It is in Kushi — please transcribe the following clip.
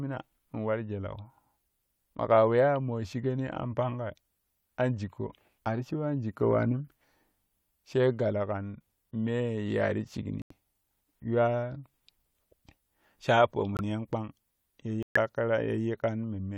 mina in waru jeleƙo maƙa weya ya mo shigoni an panga an jikko a ti shiwo anjikko waanim sai gale kan meeye yiya ti shikni yuwa sa’a pomun yen kpang ye yikka ƙira ye yikkan memme